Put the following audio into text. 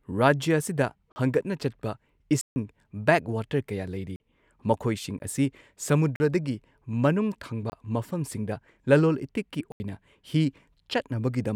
ꯔꯥꯖ꯭ꯌ ꯑꯁꯤꯗ ꯍꯪꯒꯠꯅ ꯆꯠꯄ ꯏꯁꯤꯡ ꯕꯦꯛꯋꯥꯇꯔ ꯀꯌꯥ ꯂꯩꯔꯤ, ꯃꯈꯣꯏꯁꯤꯡ ꯑꯁꯤ ꯁꯃꯨꯗ꯭ꯔꯗꯒꯤ ꯃꯅꯨꯡ ꯊꯪꯕ ꯃꯐꯝꯁꯤꯡꯗ ꯂꯂꯣꯜ ꯏꯇꯤꯛꯀꯤ ꯑꯣꯏꯅ ꯍꯤ ꯆꯠꯅꯕꯒꯤꯗꯃꯛ